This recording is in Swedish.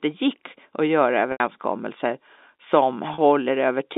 det gick att göra överenskommelser som håller över